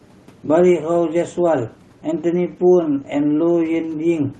Balli Kaur Jaswal Anthony Poon and Low Yen Ying